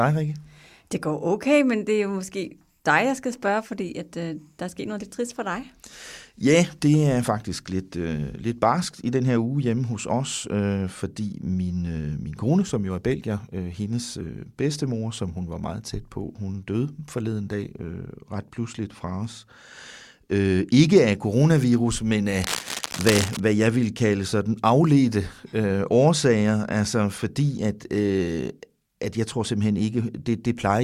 dig, Rikke? Det går okay, men det er jo måske dig, jeg skal spørge, fordi at, øh, der er sket noget lidt trist for dig. Ja, det er faktisk lidt, øh, lidt barskt i den her uge hjemme hos os, øh, fordi min, øh, min kone, som jo er belgier, øh, hendes øh, bedstemor, som hun var meget tæt på, hun døde forleden dag øh, ret pludseligt fra os. Øh, ikke af coronavirus, men af hvad, hvad jeg vil kalde sådan afledte øh, årsager, altså fordi at, øh, at jeg tror simpelthen ikke, det, det plejehjem,